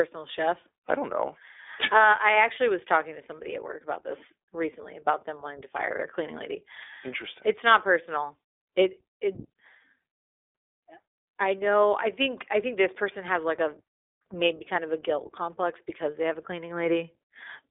personal chef. I don't know. uh, I actually was talking to somebody at work about this recently about them wanting to fire their cleaning lady. Interesting. It's not personal. It it I know I think I think this person has like a maybe kind of a guilt complex because they have a cleaning lady